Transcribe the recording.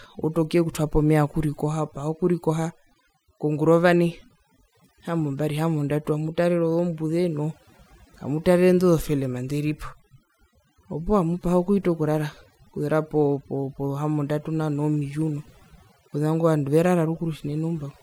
outu okuyekutwapo meya yokurikoha opaha okurikoha kongurova nai ohambombari ohambondatu amutarere ozombuze noo amutarere indo zofelema nderipo opuwo amupaha okuhita okurara okuzira po pozohambondatu mbo nomivyu noo kona ngo vandu verara rukuru tjinene oumba.